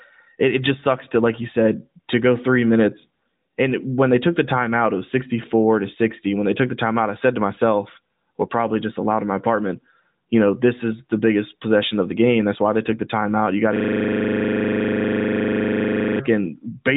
it, it just sucks to, like you said, to go three minutes. And when they took the time out, it was 64 to 60. When they took the time out, I said to myself, or probably just aloud in my apartment, you know, this is the biggest possession of the game. That's why they took the timeout. You got to freaking